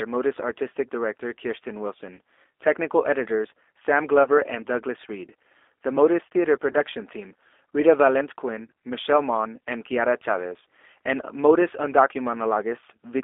Modus artistic director Kirsten Wilson, technical editors Sam Glover and Douglas Reed, the Modus theater production team, Rita Valente Quinn, Michelle Mon, and Kiara Chávez, and modus undocumentologist Víctor